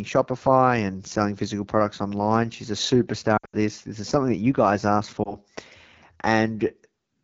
Shopify and selling physical products online. She's a superstar at this. This is something that you guys asked for. And